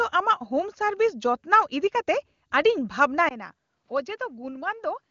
ᱫᱚ ᱟᱢᱟᱜ home service ᱡᱚᱛᱱᱟᱣ ᱤᱫᱤᱠᱟᱛᱮ ᱟᱹᱰᱤᱧ ᱵᱷᱟᱵᱱᱟᱭᱮᱱᱟ ᱚᱡᱮᱫᱚ ᱜᱩᱱᱢᱟᱱ ᱫᱚ